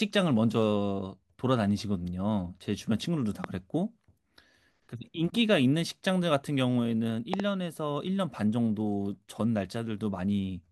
예식장을 먼저 돌아다니시거든요. 제 주변 친구들도 다 그랬고. 그래서 인기가 있는 식장들 같은 경우에는 1년에서 1년 반 정도 전 날짜들도 많이